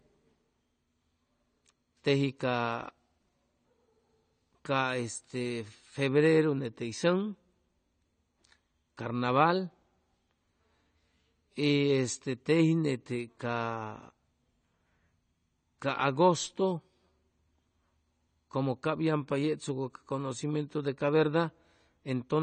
teji ca ca este febreru nete hʉy sʉŋ carnabal y este teji nete ca agosto como cap yampa yechsucʉ ca conocimientu de ca verdad entonces